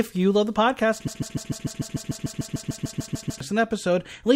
If you love the podcast, miss an episode. Leave